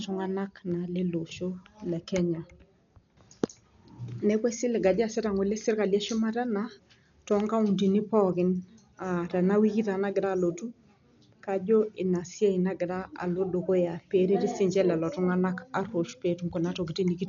tunganak lele osho le kenya. Niaku aisilig ngole ajo easita ngole sirkali eshumata ena too nkauntini pookin aa tena wiki nagira alotu , kajo ina siai alo dukuya pereti sininche lelo aruosh peetum sininche nena tokitin